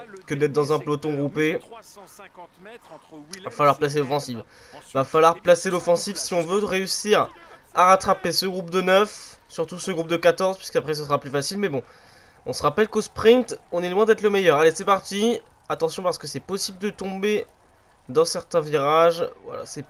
que d'être dans un peloton groupé. Va falloir placer l'offensive. Va falloir placer l'offensive si on veut réussir à rattraper ce groupe de 9, surtout ce groupe de 14, puisqu'après ce sera plus facile, mais bon. On se rappelle qu'au sprint, on est loin d'être le meilleur. Allez, c'est parti. Attention parce que c'est possible de tomber dans certains virages. Voilà, c'est